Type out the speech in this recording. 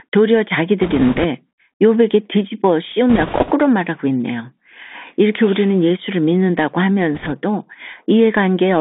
도리어 자기들인데 욥에게 뒤집어 씌우며 거꾸로 말하고 있네요. 이렇게 우리는 예수를 믿는다고 하면서도 이해관계에